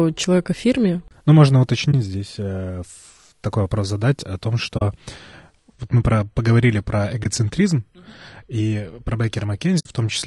человека в фирме. Ну, можно уточнить здесь, э, такой вопрос задать о том, что вот мы про, поговорили про эгоцентризм и про Бекера Маккензи в том числе,